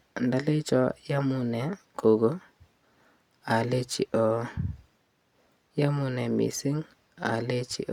ndalecho iamune gogo? Alechi oo, iamune mising ?Alechi